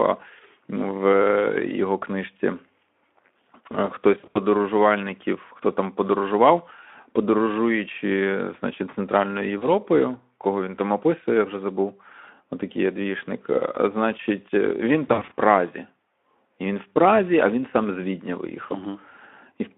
в е, його книжці е, хтось з подорожувальників, хто там подорожував, подорожуючи, значить, Центральною Європою, кого він там описує, я вже забув. Отакий я е, Значить, він там в Празі. І Він в Празі, а він сам з Відня виїхав. Uh-huh. І в